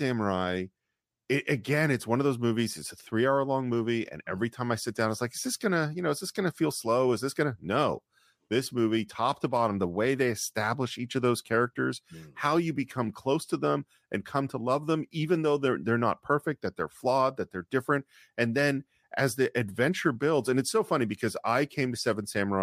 Samurai. It, again, it's one of those movies. It's a three-hour long movie, and every time I sit down, it's like, is this gonna, you know, is this gonna feel slow? Is this gonna? No, this movie, top to bottom, the way they establish each of those characters, mm. how you become close to them and come to love them, even though they're they're not perfect, that they're flawed, that they're different, and then as the adventure builds, and it's so funny because I came to Seven Samurai